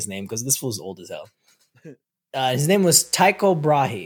name because this fool's old as hell. Uh, his name was Tycho Brahe.